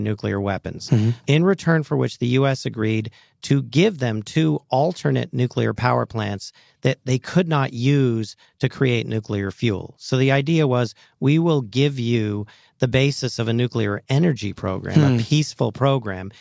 nuclear weapons, mm-hmm. in return for which the U.S. agreed to give them two alternate nuclear power plants that they could not use to create nuclear fuel. So the idea was we will give you the basis of a nuclear energy program, hmm. a peaceful program,